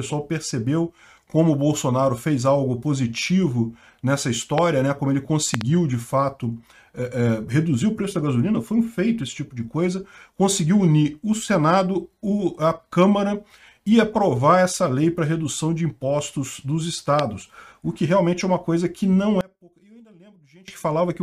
pessoal percebeu como o Bolsonaro fez algo positivo nessa história, né, como ele conseguiu, de fato, é, é, reduzir o preço da gasolina, foi um feito esse tipo de coisa, conseguiu unir o Senado, o, a Câmara e aprovar essa lei para redução de impostos dos estados, o que realmente é uma coisa que não é pouca. E eu ainda lembro de gente que falava que